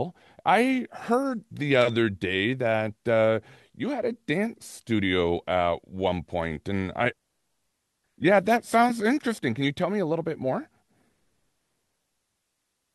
I heard the other day that uh, you had a dance studio at one point, and I, yeah, that sounds interesting. Can you tell me a little bit more?